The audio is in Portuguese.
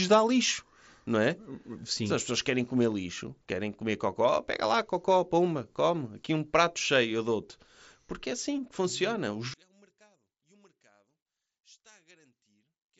dar lixo. Não é? Sim. Se as pessoas querem comer lixo, querem comer cocó, pega lá cocó, pumba, come. Aqui um prato cheio, eu dou-te. Porque é assim que funciona. É o mercado. E o mercado está a garantir que